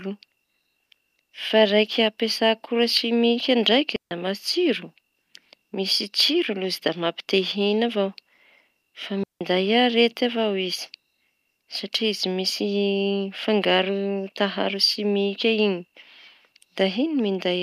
Fa raiky ampiasa akora simiky ndraiky matsiro misy tsiro aloha izy da mampite hihina avao fa minday arety avao izy satri izy misy fangaro taharo simiky iñy, da iñy minday